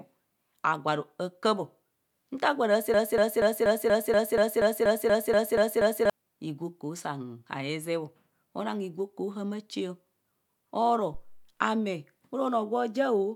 agwo aru akaap ọ nta gwara saa higwa okoho saan haezeeb ọ onang hugwa okoh hamaa chuọ ọrọ ame oro noo gwo ja o